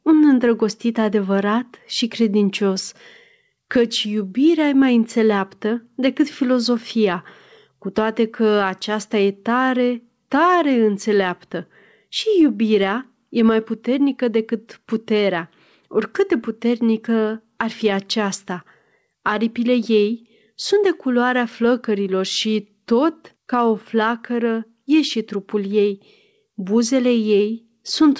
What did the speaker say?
un îndrăgostit adevărat și credincios, căci iubirea e mai înțeleaptă decât filozofia, cu toate că aceasta e tare tare înțeleaptă și iubirea e mai puternică decât puterea, oricât de puternică ar fi aceasta. Aripile ei sunt de culoarea flăcărilor și tot ca o flacără e și trupul ei. Buzele ei sunt